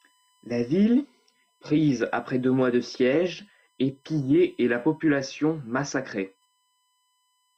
La ville, prise après deux mois de siège, est pillée et la population massacrée.